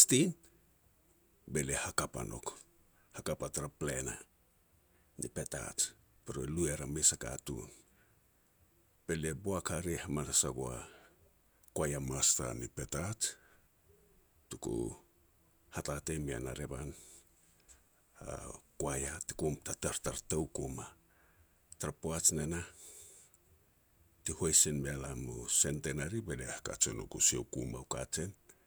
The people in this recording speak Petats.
be lia hakap a nouk, hakap a tara Planner ni Petat. Be ru e lu er a mes a katun. Be lia boak hare hamanas a goa Choir Master ni Petats, tuku hatatei mein a revan a choir te kom tar-tar tou Koma. Tara poaj ne nah, ti hois sin mea lam u centinary, be lia kaj e nouk u sia u kuma kajen,